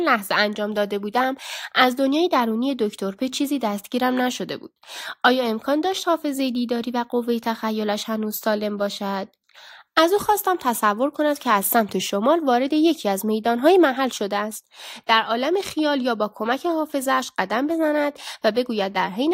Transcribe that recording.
لحظه انجام داده بودم از دنیای درونی دکتر په چیزی دستگیرم نشده بود آیا امکان داشت حافظه دیداری و قوه تخیلش هنوز سالم باشد از او خواستم تصور کند که از سمت شمال وارد یکی از میدانهای محل شده است در عالم خیال یا با کمک حافظش قدم بزند و بگوید در حین